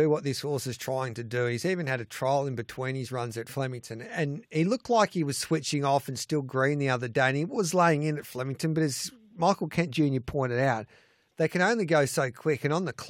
what this horse is trying to do. He's even had a trial in between his runs at Flemington, and he looked like he was switching off and still green the other day, and he was laying in at Flemington. But as Michael Kent Jr. pointed out, they can only go so quick, and on the